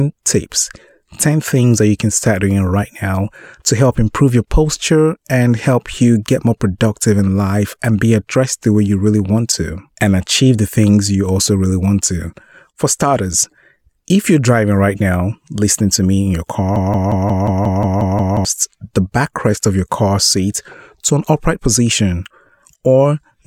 tips 10 things that you can start doing right now to help improve your posture and help you get more productive in life and be addressed the way you really want to and achieve the things you also really want to. For starters, if you're driving right now, listening to me in your car, adjust the backrest of your car seat to an upright position or